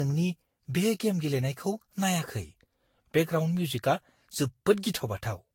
नोंनि बे गेम गेलेनायखौ नायाखै। बेकग्राउन्ड मिउजिका जोबोद गिथाव बाथाव!